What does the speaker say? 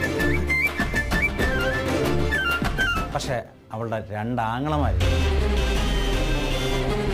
പക്ഷേ അവളുടെ രണ്ടാങ്ങളമാർ